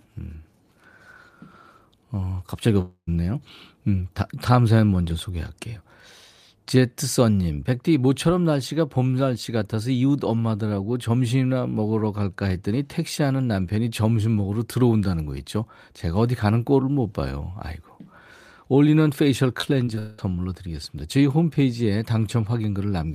음. 어, 갑자기 없어졌네요. 음, 다, 다음 사연 먼저 소개할게요. 제트선님, 백디 모처럼 날씨가 봄 날씨 같아서 이웃 엄마들하고 점심이나 먹으러 갈까 했더니 택시하는 남편이 점심 먹으러 들어온다는 거 있죠. 제가 어디 가는 꼴을 못 봐요. 아이고. 올리는 페이셜 클렌저를 선물로 드리겠습니다. 저희 홈페이지에 당첨 확인글을